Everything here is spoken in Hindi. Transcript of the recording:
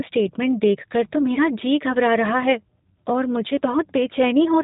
स्टेटमेंट देखकर तो मेरा जी घबरा रहा है और मुझे बहुत बेचैनी हो